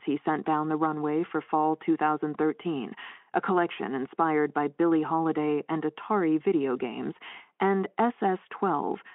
he sent down the runway for fall 2013, a collection inspired by Billie Holiday and Atari video games, and SS 12